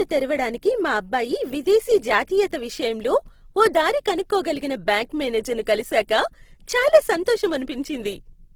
తెరవడానికి మా అబ్బాయి విదేశీ జాతీయత విషయంలో ఓ దారి కనుక్కోగలిగిన బ్యాంక్ మేనేజర్ను కలిసాక చాలా సంతోషమనిపించింది.